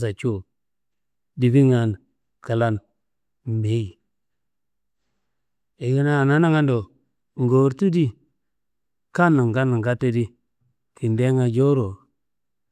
co difingan klan meyi. Ayi kanaa anaa nangando, gortudi kan- nun kan- nun catte di kindenga jewuro